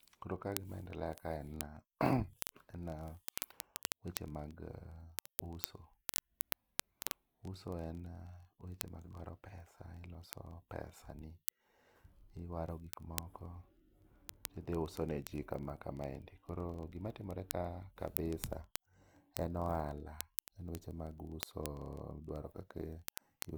Koro ka gima endelea ka en en weche mag uso. Uso en weche mag dwaro pesa, iloso pesa ni. Iwaro gik moko tidhi iuso ne ji ka ma kama endi. Koro gima timore ka kabisa en oala, en weche mag uso, dwaro kaki iyudo